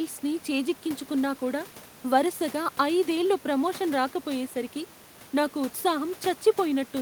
డీల్స్ని చేజిక్కించుకున్నా కూడా వరసగా ఐదేళ్ళు ప్రొమోషన్ రాకపోయేసరికి నాకు ఉత్సాహం చచ్చిపోయినట్టు